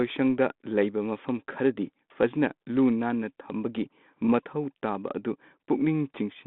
ꯂꯣꯏꯁꯪꯗ ꯂꯩꯕ ꯃꯐꯝ ꯈꯔꯗꯤ ꯐꯖꯅ ꯂꯨ-ꯅꯥꯟꯅ ꯊꯝꯕꯒꯤ ꯃꯊꯧ ꯇꯥꯕ ꯑꯗꯨ ꯄꯨꯛꯅꯤꯡ ꯆꯤꯡꯁꯤꯟꯕ